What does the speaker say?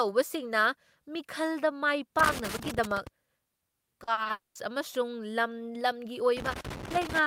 ꯇꯧꯕꯁꯤꯡꯅ ꯃꯤꯈꯜꯗ ꯃꯥꯏ ꯄꯥꯛꯅꯕꯒꯤꯗꯃꯛ ꯀꯥꯁ꯭ꯠ ꯑꯃꯁꯨꯡ ꯂꯝ ꯂꯝꯒꯤ ꯑꯣꯏꯕ ꯂꯩꯉꯥꯛꯂꯣꯟ